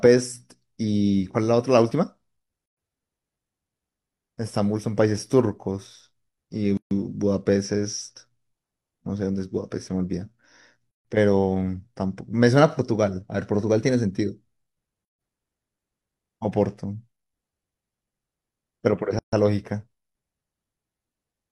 Budapest y ¿cuál es la otra? La última. Estambul son países turcos y Bu- Budapest es, no sé dónde es Budapest, se me olvida. Pero tampoco, me suena a Portugal. A ver, Portugal tiene sentido. O Porto, pero por esa lógica.